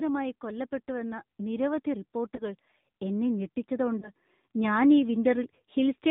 കൊല്ലപ്പെട്ടുവെന്ന നിരവധി റിപ്പോർട്ടുകൾ എന്നെ ഞെട്ടിച്ചതോണ്ട് ഞാൻ ഈ വിൻ്ററിൽ ഹിൽ